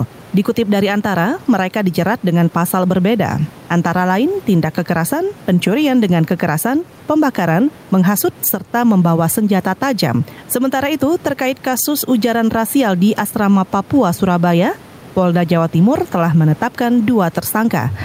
Dikutip dari Antara, mereka dijerat dengan pasal berbeda, antara lain tindak kekerasan, pencurian dengan kekerasan, pembakaran, menghasut, serta membawa senjata tajam. Sementara itu, terkait kasus ujaran rasial di Asrama Papua, Surabaya, Polda Jawa Timur telah menetapkan dua tersangka,